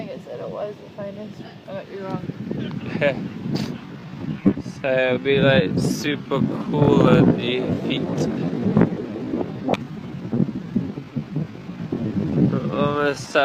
think it said it was the finest. I got you wrong. so it'll be like super cool at your feet. We're almost